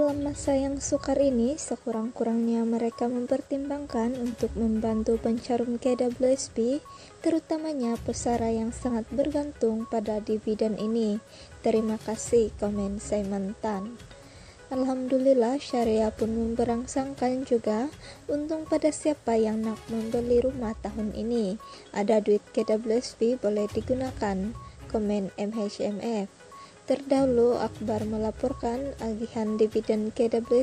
Dalam masa yang sukar ini, sekurang-kurangnya mereka mempertimbangkan untuk membantu pencarum KWSP, terutamanya pesara yang sangat bergantung pada dividen ini. Terima kasih, komen Simon Tan. Alhamdulillah syariah pun memberangsangkan juga untung pada siapa yang nak membeli rumah tahun ini. Ada duit KWSP boleh digunakan. Komen MHMF. Terdahulu, Akbar melaporkan agihan dividen KWSV